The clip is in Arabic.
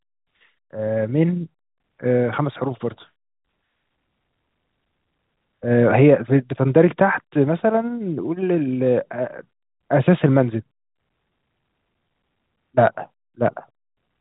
أه من آه، خمس حروف برضو آه، هي بت- بتندرج تحت مثلا نقول ال- آه، اساس المنزل لا لا